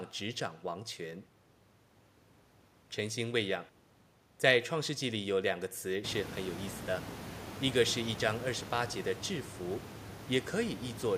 执掌王权。诚心喂养，在创世纪里有两个词是很有意思的，一个是一章二十八节的制服，也可以译作